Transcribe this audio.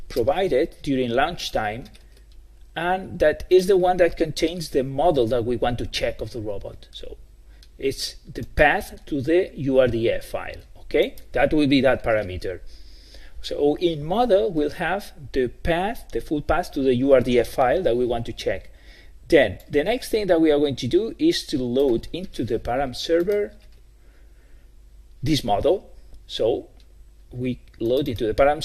provided during launch time and that is the one that contains the model that we want to check of the robot. So it's the path to the URDF file, okay? That will be that parameter. So in model, we'll have the path, the full path to the URDF file that we want to check. Then the next thing that we are going to do is to load into the param server this model. So we load into the param